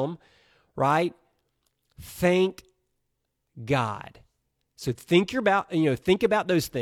them, right? Thank God. So think about, you know, think about those